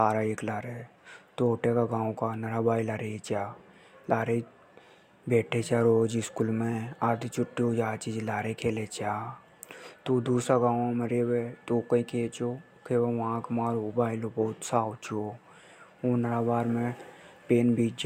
एक लार। ओटे का भायला नरा रेचा। लार ही उठे चा बैठे चा। रोज स्कूल में आधी छुट्टी हो ची जे लार ही खेले चा। जे दूसरा गांव को दोस्त रेचो जो कैचो ऊ म्हारो साव दोस्त है। ऊ नरा बार पेन बीत